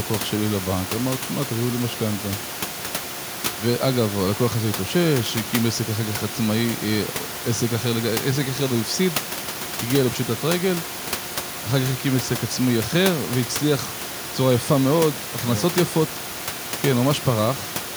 לקוח שלי לבנק, אמר, תשמע, תביאו לי משכנתה. ואגב, הלקוח הזה התאושש, הקים עסק אחר כך עצמאי, אה, עסק אחר, עסק אחר לא הפסיד, הגיע לפשיטת רגל, אחר כך הקים עסק עצמאי אחר, והצליח בצורה יפה מאוד, הכנסות יפות. כן, ממש פרח.